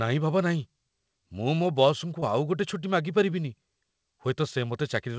ନାଇଁ ବାବା ନାଇଁ, ମୁଁ ମୋ' ବସ୍‌ଙ୍କୁ ଆଉଗୋଟେ ଛୁଟି ମାଗିପାରିବିନି । ହୁଏତ ସେ ମତେ ଚାକିରିରୁ